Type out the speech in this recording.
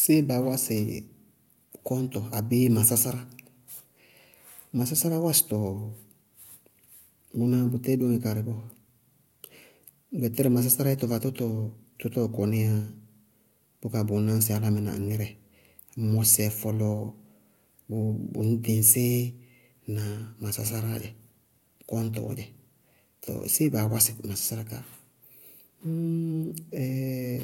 Séé baá wásɩ kɔñtɔ abéé masásárá, masásárá wásɩtɔ bʋná bʋ tá yɛ dóŋɛ karɩ bɔɔ. Gbɛtɛrɛ masásárá yɛ tʋvatʋtʋtɔ tʋ tɔɔ kɔníya bʋká bʋʋ náñsɩ álámɩná ŋírɛ. Ŋ mɔsɛɛ fɔlɔɔ bʋ bʋ ŋñ dɩŋsí, ŋnáa masásáráá dzɛ. Kɔñtɔɔ dzɛ. Ŋnáa? Tɔɔ séé baá wásɩ masásárá ká?